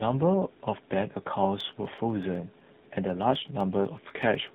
number of bank accounts were frozen and a large number of cash